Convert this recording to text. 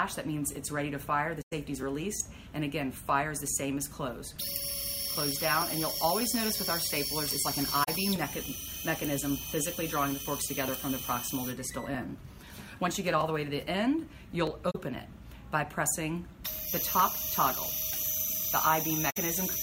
That means it's ready to fire, the safety's released. And again, fire is the same as close. Close down, and you'll always notice with our staplers, it's like an I-beam mechanism physically drawing the forks together from the proximal to distal end. Once you get all the way to the end, you'll open it by pressing the top toggle. The I-beam mechanism